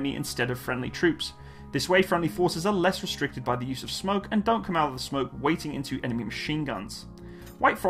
enemy instead of friendly troops. This way, friendly forces are less restricted by the use of smoke and don't come out of the smoke waiting into enemy machine guns. White